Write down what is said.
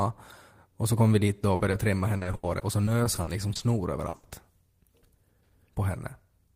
Och så kom vi dit då och började trimma henne i håret och så nös han liksom snor överallt. På henne.